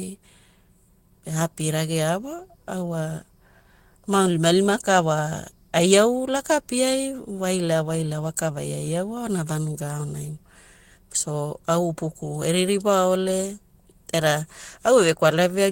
Ne aapirageao wa, au wa maunilimalima ka wa ai au lakapiai, waila waila wakavai ai au ao na vanuga aonai. So au upuku eririwaole era au evekwalavi